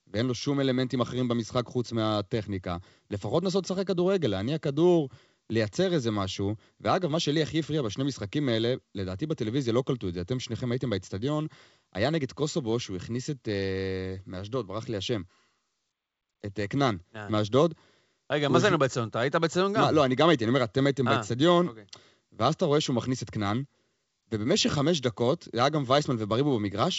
ואין לו שום אלמנטים אחרים במשחק חוץ מהטכניקה. לפחות לנסות לשחק כדורגל, להניע כדור, לייצר איזה משהו. ואגב, מה שלי הכי הפריע בשני משחקים האלה, לדעתי בטלוויזיה לא קלטו את זה, אתם שניכם הייתם באצטדיון, היה נגד קוסובו שהוא הכניס את... אה, מאשדוד, ברח לי השם. את אה, כנען, אה. מאשדוד. רגע, מה זה היינו באצטדיון? אתה היית באצטדיון גם? לא, לא, אני גם הייתי, אני אומר, אתם הייתם אה. באצטדיון, אוקיי. ואז אתה רואה שהוא מכניס את כנען, ובמשך חמש דקות, זה היה גם וייסמן ובריבו במגרש,